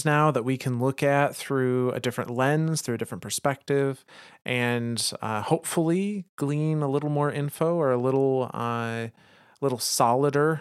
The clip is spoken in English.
now that we can look at through a different lens, through a different perspective, and uh, hopefully glean a little more info or a little uh, little solider